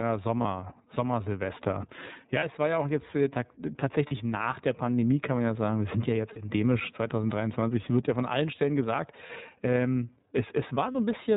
kleiner Sommer, Sommersilvester. Ja, es war ja auch jetzt äh, ta tatsächlich nach der Pandemie, kann man ja sagen. Wir sind ja jetzt endemisch. 2023 wird ja von allen Stellen gesagt. Ähm, es, es war so ein